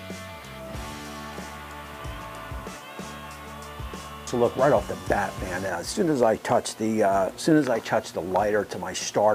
So look, right off the bat, man, uh, as soon as I touched the, uh, as soon as I touched the lighter to my starter